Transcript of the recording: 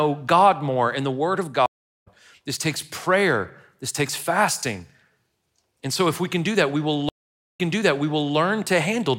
know God more and the Word of God This takes prayer. This takes fasting. And so, if we can do that, we will learn to handle